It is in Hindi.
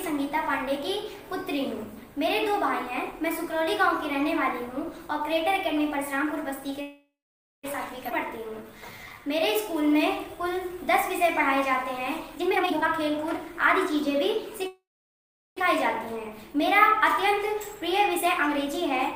संगीता पांडे की पुत्री हूँ मेरे दो भाई हैं मैं सुकरौली गांव की रहने वाली हूँ और क्रिएटर अकेडमी परशुरामपुर बस्ती के सातवीं पढ़ती हूँ मेरे स्कूल में कुल दस विषय पढ़ाए जाते हैं जिनमें हमें योगा खेलकूद आदि चीज़ें भी सिखाई जाती हैं मेरा अत्यंत प्रिय विषय अंग्रेजी है